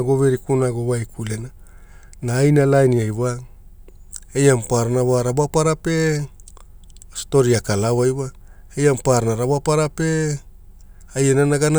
rikuna gowaikulna na, aina laini wa eia maparana wa rawapara pe stori akalawai wa eia maparana rawapara pe, ai enaana ganavu